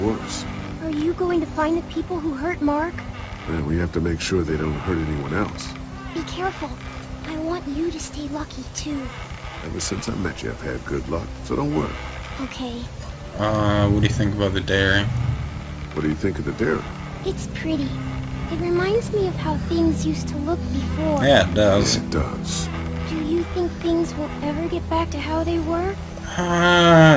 worse. Are you going to find the people who hurt Mark? Well, we have to make sure they don't hurt anyone else. Be careful. I want you to stay lucky, too. Ever since I met you, I've had good luck, so don't worry. Okay. Uh, what do you think about the dairy? What do you think of the dairy? It's pretty. It reminds me of how things used to look before. Yeah, it does. Yeah, it does. Do you think things will ever get back to how they were? Uh,